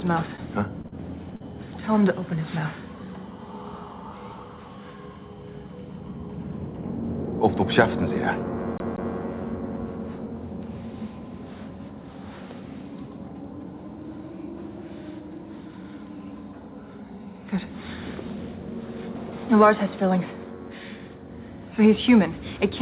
mouth. Huh? Tell him to open his mouth. Öppna upp käften, Good. Now, Lars has feelings. So he's human. It